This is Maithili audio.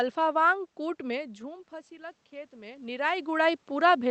थलफावांग कुटमे झूम फसिलक खेतमे निराइ गुड़ाइ पूरा